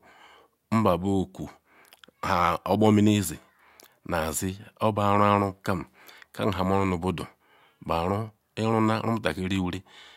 mba yoku ha ogbe minizi na zi obu aru arukam kam buha meru nu budu. Baru iruna omutakiri riwuri.